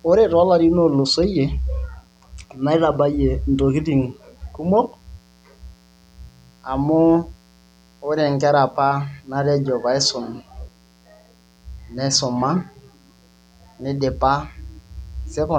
ore toolarin ootulusoyie naitabayie intokitin kumok amu ore inkera apa natejo paisum naisuma nidipa